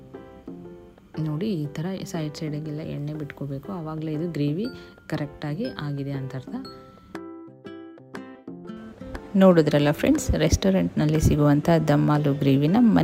ನೋಡಿ ಈ ಥರ ಸೈಡ್ ಸೈಡಿಗೆಲ್ಲ ಎಣ್ಣೆ ಬಿಟ್ಕೋಬೇಕು ಆವಾಗಲೇ ಇದು ಗ್ರೇವಿ ಕರೆಕ್ಟಾಗಿ ಆಗಿದೆ ಅಂತ ಅರ್ಥ ನೋಡಿದ್ರಲ್ಲ ಫ್ರೆಂಡ್ಸ್ ರೆಸ್ಟೋರೆಂಟ್ನಲ್ಲಿ ಸಿಗುವಂಥ ದಮ್ಮಾಲು ಗ್ರೇವಿನ